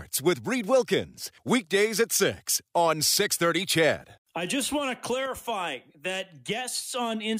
with Reid Wilkins. Weekdays at 6 on 630 CHED. I just want to clarify that guests on